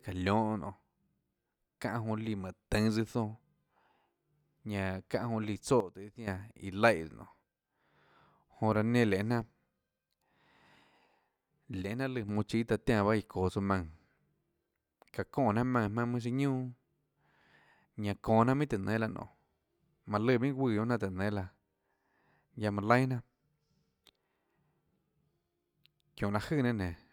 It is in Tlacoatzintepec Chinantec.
çáå lionhå nonê çánã jonã líã mánhå tønå tsøã zonãña çáhã jonã líã tsoè tùhå iâ ñianã iã laíhã nonê onã raã nenã lenhê jnanà lenhê jnanà lùãjmonå chíâ taã tiánã bahâ iã çoå tsouã maùnã çaâ çonè jnanà maùnã jmaønâ mønâ siâ ñunà ñanã ðonå jnanà minhà tùhå nénâ laã nonê manã lùã minhà guùã guionà jnanà tùhã nénâ laã guiaâ manã laínà jnanà çiónhå láhå jøè nenã nénå.